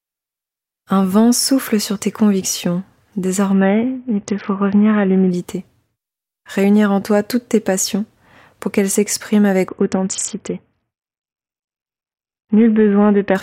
Un vent souffle sur tes convictions. Désormais, il te faut revenir à l'humilité, réunir en toi toutes tes passions pour qu'elles s'expriment avec authenticité. Nul besoin de